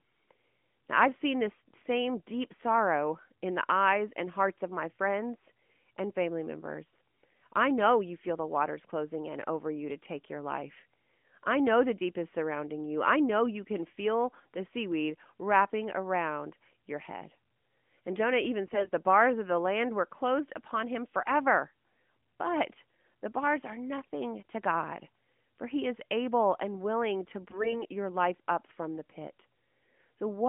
Now I've seen this same deep sorrow in the eyes and hearts of my friends and family members. I know you feel the waters closing in over you to take your life. I know the deep is surrounding you. I know you can feel the seaweed wrapping around your head. And Jonah even says the bars of the land were closed upon him forever. But the bars are nothing to God, for He is able and willing to bring your life up from the pit. So, what